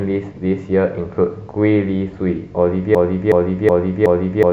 list this year include Gwee Li Sui Olivia